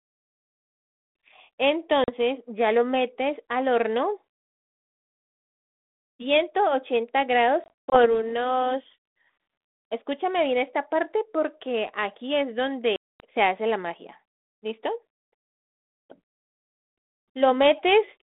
Entonces, ya lo metes al horno, 180 grados por unos... Escúchame bien esta parte porque aquí es donde se hace la magia. ¿Listo? Lo metes